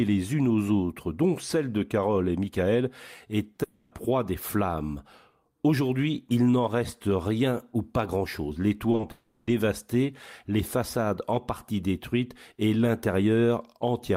les unes aux autres, dont celle de Carole et Michael, étaient proie des flammes. Aujourd'hui, il n'en reste rien ou pas grand-chose. Les toits ont dévastés, les façades en partie détruites et l'intérieur entièrement